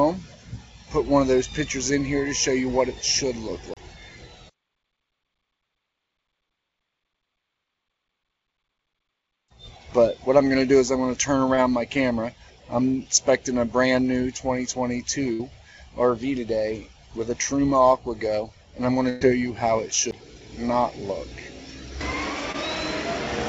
home, put one of those pictures in here to show you what it should look But what I'm going to do is I'm going to turn around my camera. I'm expecting a brand new 2022 RV today with a Truma AquaGo, and I'm going to show you how it should not look.